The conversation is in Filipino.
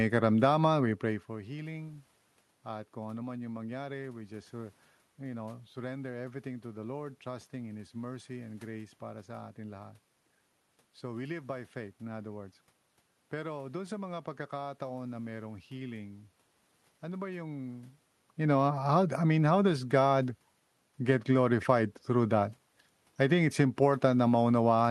may karamdaman, we pray for healing. At kung ano man yung mangyari, we just, uh, you know, surrender everything to the Lord, trusting in His mercy and grace para sa atin lahat. So we live by faith, in other words. Pero doon sa mga pagkakataon na merong healing, ano ba yung, you know, how, I mean, how does God get glorified through that. I think it's important na maunawaan